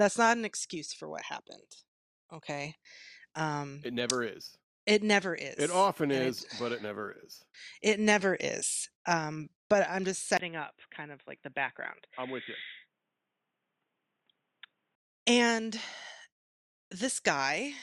That's not an excuse for what happened. Okay. Um, it never is. It never is. It often and is, it, but it never is. It never is. Um, but I'm just setting up kind of like the background. I'm with you. And this guy,